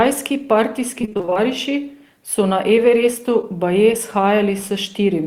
Kitajski partijski tovariši so na Everestu baje shajali s štirimi.